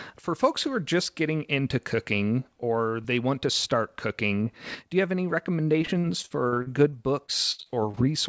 for folks who are just getting into cooking or they want to start cooking do you have any recommendations for good books or